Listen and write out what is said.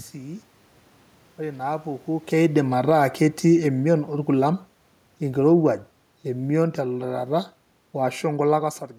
kesii, ore inaapuku keidim ataa ketii emion orkulam, enkirowuaj, emion telutata, o/ashu nkulak osarge.